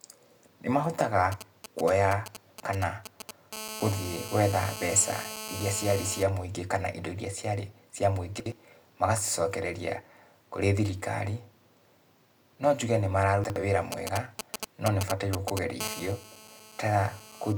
Nĩmahotaga kuoya kana gũthiĩ gwetha mbeca iria ciarĩ cia mũingĩ kana indo iria ciarĩ cia mũingĩ, magacicokereria kũrĩ thirikari. No njuge nĩmararuta wĩra mwega, no nĩũbatairũo kũgeria biũ, ta